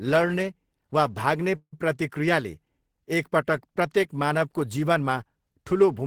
'लड्ने वा भाग्ने' प्रतिक्रियाले एक पटक प्रत्येक मानवको जीवनमा ठुलो